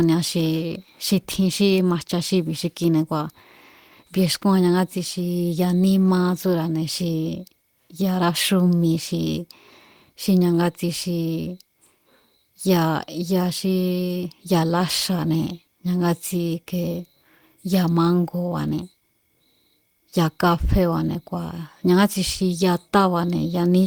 ku̱nia xi tjin xí majcha xí i̱bi̱ xi kine̱ kua̱ biexkúan ñangátsi xi ya nímá tsúra̱ne̱, xi yara xúmi, xi ñangatsi xi ya ya xí ya láxa̱ne̱, ñangátsi kee ya mangu̱ba̱ne̱, ya káféba̱ne̱, kua̱ ñangátsi xi ya tába̱ne̱, ya